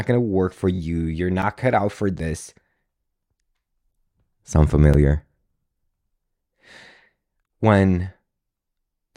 gonna work for you. You're not cut out for this. Sound familiar? When